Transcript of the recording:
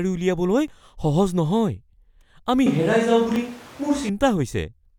উলিয়াবলৈ সহজ নহয়। আমি হেৰাই যাওঁ বুলি মোৰ চিন্তা হৈছে।